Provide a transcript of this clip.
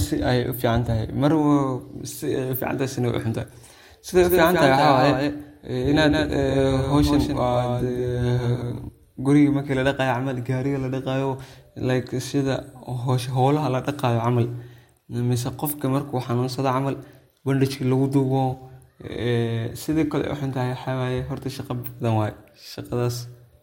sii ayey uficantahay mar si ayey uficantahy sina wey uxuntahay, sida ey uficantahay wxa waye inad howshan guriga marka ladaqayo camal ama gariga ladaqayo sida howlaha ladaqayo camal mise qofka marku xanunsada camal bandaj luguduwo sida kale uxuntahay waxa waye horta shaqo badan waye.